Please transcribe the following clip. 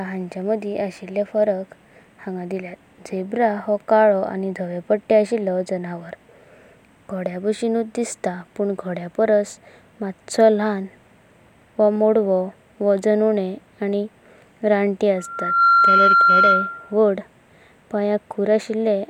हांचा मडी अशिले फराक दिलेया। झेब्रा हो काळो आनी धावे पट्टे अशिले जनावर। घोड्यांबासीनुचं दिसता पण घोडेयापरस मात्सो ल्हान वा मोडवो वजन उणे आय राती असतात। जाळे यार घोडे व्हड पायंका खूऱ अशिले